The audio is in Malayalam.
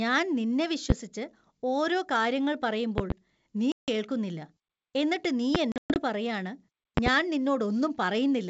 ഞാൻ നിന്നെ വിശ്വസിച്ച് ഓരോ കാര്യങ്ങൾ പറയുമ്പോൾ നീ കേൾക്കുന്നില്ല, എന്നിട്ട് നീ എന്നോട് പറയാണ് ഞാൻ നിന്നോട് ഒന്നും പറയുന്നില്ലെന്ന്.